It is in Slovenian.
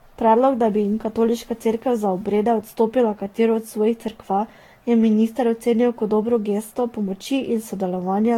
Predlog, da bi jim Katoliška cerkev za obrede odstopila katero od svojih cerkva, je minister ocenil kot dobro gesto pomoči in sodelovanja,